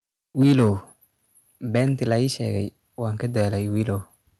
Wiiloow beentii la ii sheegay waan ka daalay wiilow